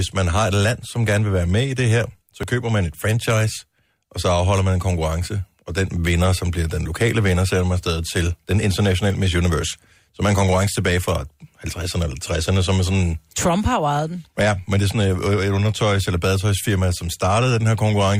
hvis man har et land, som gerne vil være med i det her, så køber man et franchise, og så afholder man en konkurrence og den vinder, som bliver den lokale vinder, sender man afsted til den internationale Miss Universe. Så man en konkurrence tilbage fra 50'erne eller 60'erne, som er sådan... Trump har vejet den. Ja, men det er sådan øh, øh, et, undertøjs- eller badetøjsfirma, som startede den her konkurrence,